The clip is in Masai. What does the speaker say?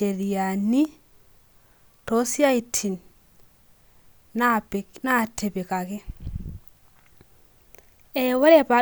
ncheriani tosiatin natipikaki ore